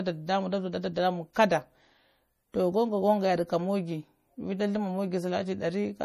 dadamuŋ da vulaɗata dadamuŋ kada tu guŋga-gonga yaɗa kam mogə vita ghlumma mogha salati ɗare